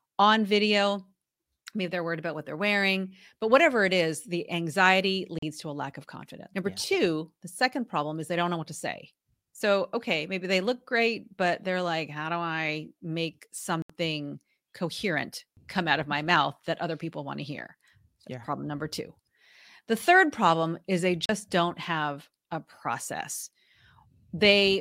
on video. Maybe they're worried about what they're wearing, but whatever it is, the anxiety leads to a lack of confidence. Number yeah. two, the second problem is they don't know what to say. So, okay, maybe they look great, but they're like, how do I make something coherent come out of my mouth that other people want to hear? That's yeah. Problem number two. The third problem is they just don't have a process. They